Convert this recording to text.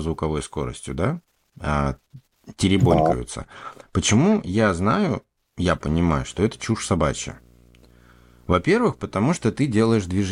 ультразвуковой скоростью, да, а, теребонькаются. Да. Почему я знаю, я понимаю, что это чушь собачья. Во-первых, потому что ты делаешь